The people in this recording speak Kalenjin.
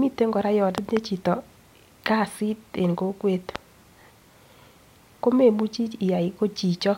miten kora yon itinye chito kasit en kokwet komemuchii iyai ko chichok